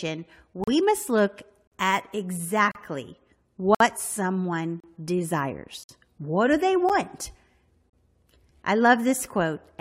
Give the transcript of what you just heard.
we must look at exactly what someone desires. What do they want? I love this quote,